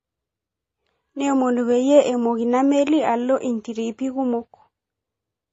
Neomonu peyie emok ina meli alo intiriipi kumok